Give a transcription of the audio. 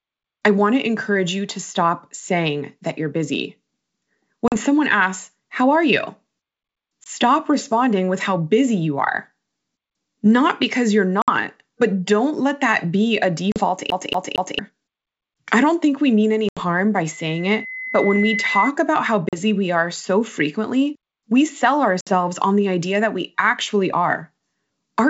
I want to encourage you to stop saying that you're busy. When someone asks, How are you? stop responding with how busy you are. Not because you're not, but don't let that be a default I don't think we mean any harm by saying it, but when we talk about how busy we are so frequently, we sell ourselves on the idea that we actually are. Our